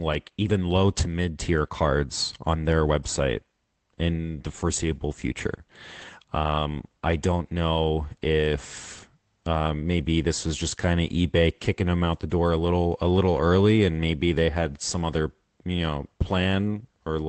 like even low to mid tier cards on their website in the foreseeable future. Um, I don't know if um, maybe this was just kind of eBay kicking them out the door a little a little early, and maybe they had some other you know plan or